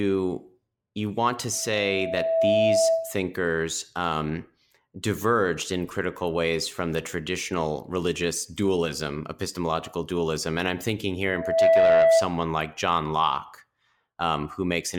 you you want to say that these thinkers um, diverged in critical ways from the traditional religious dualism, epistemological dualism. And I'm thinking here in particular of someone like John Locke, um, who makes an